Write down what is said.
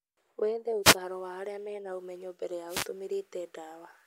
Wethe ũtaaro wa arĩa mena ũmenyo mbere ya ũtũmĩrĩte ndawa.